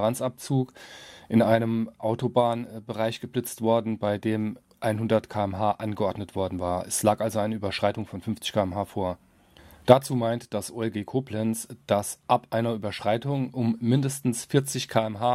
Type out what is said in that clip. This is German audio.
Toleranzabzug in einem Autobahnbereich geblitzt worden, bei dem 100 km/h angeordnet worden war. Es lag also eine Überschreitung von 50 km/h vor. Dazu meint das OLG Koblenz, dass ab einer Überschreitung um mindestens 40 km/h